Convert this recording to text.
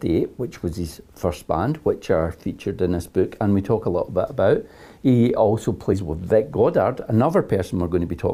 58, which was his first band, which are featured in this book, and we talk a little bit about. He also plays with Vic Godard, another person we're going to be talking